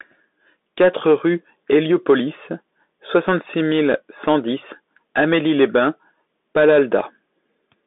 quatre rue Héliopolis, soixante-six mille cent dix Amélie-les-Bains-Palalda